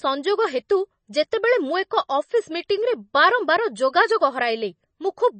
ସଂଯୋଗ ହେତୁ ଯେତେବେଳେ ମୁଁ ଏକ ଅଫିସ୍ ମିଟିଂରେ ବାରମ୍ବାର ଯୋଗାଯୋଗ ହରାଇଲି, ମୁଁ ଖୁବ୍